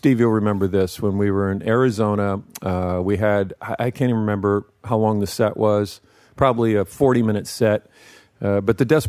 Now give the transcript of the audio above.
Steve, you'll remember this when we were in Arizona. Uh, we had, I can't even remember how long the set was, probably a 40 minute set. Uh, but the